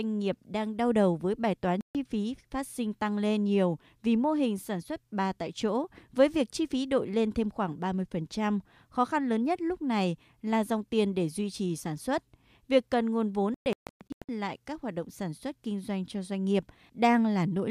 doanh nghiệp đang đau đầu với bài toán chi phí phát sinh tăng lên nhiều vì mô hình sản xuất ba tại chỗ với việc chi phí đội lên thêm khoảng 30%. Khó khăn lớn nhất lúc này là dòng tiền để duy trì sản xuất. Việc cần nguồn vốn để tái thiết lại các hoạt động sản xuất kinh doanh cho doanh nghiệp đang là nỗi